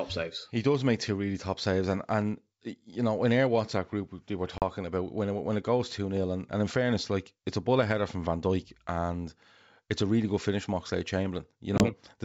saves. He does make two really top saves, and and you know in our WhatsApp group we were talking about when it, when it goes two 0 and, and in fairness, like it's a bullet header from Van Dijk and it's a really good finish, Moxley Chamberlain. You know, mm-hmm. the